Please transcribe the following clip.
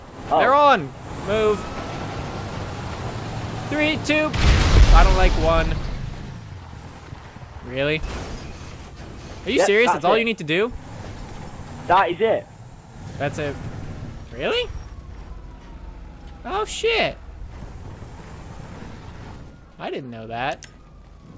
oh. They're on! Move! Three, two! I don't like one. Really? Are you yep, serious? That's, that's all it. you need to do? That is it. That's it. Really? Oh, shit. I didn't know that.